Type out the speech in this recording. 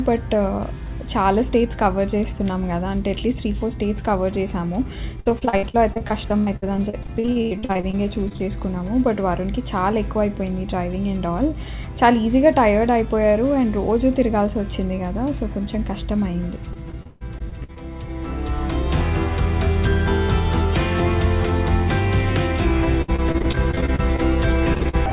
but uh, చాలా states cover చేస్తున్నాం కదా అంటే at least three four states cover చేసాము సో ఫ్లైట్లో అయితే కష్టం అవుతుంది అని చెప్పి డ్రైవింగే చూస్ చేసుకున్నాము బట్ వరుణ్కి చాలా ఎక్కువ అయిపోయింది డ్రైవింగ్ అండ్ ఆల్ చాలా ఈజీగా టయర్డ్ అయిపోయారు అండ్ రోజు తిరగాల్సి వచ్చింది కదా సో కొంచెం కష్టం అయింది